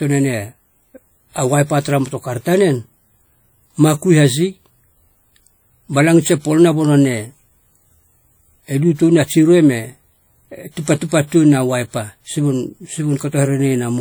tson nenie a uaipa tara motokar tanen ma kui hasi ba langits e polona bonone e lu tuni a tsi rue me e tupatupa tun na uaipa subun subun kato here neien a